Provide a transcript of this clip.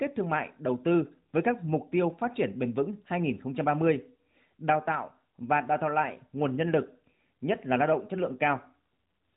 kết thương mại, đầu tư với các mục tiêu phát triển bền vững 2030, đào tạo và đào tạo lại nguồn nhân lực, nhất là lao động chất lượng cao.